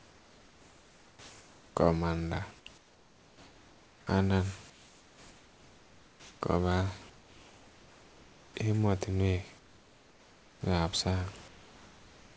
komanda anan koba emotinwek ab sang